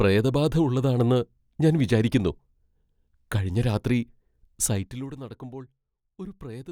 പ്രേതബാധ ഉള്ളതാണെന്ന് ഞാൻ വിചാരിക്കുന്നു. കഴിഞ്ഞ രാത്രി സൈറ്റിലൂടെ നടക്കുമ്പോൾ ഒരു പ്രേതത്തെ